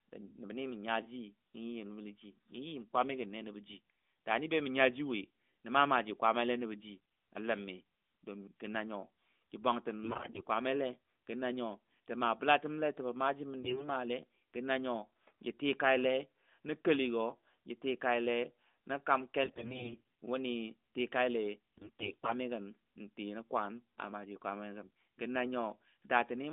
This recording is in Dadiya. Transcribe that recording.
ləmanəbni bamə nyaji bə yi yim jan ne nəbɔ ji nə ma maaji kwaamaile nəbo ji domin gə na nyo ja bwantən maaji kwaamai lle da ma bəlatəmle jəbo maaji go mə malaija tikaile kɛligo wuni tikale ti nə kwan ni gə nanyo datəni